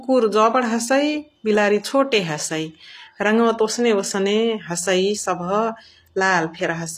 कुकुर जबड हसै बिलारी छोटे हसै । रङवा त ओसने ओसने हसै सभ लाल फेरी हसै,